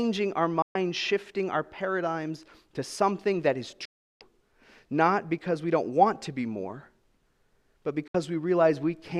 Changing our minds, shifting our paradigms to something that is not because we don't want to be more, but because we realize we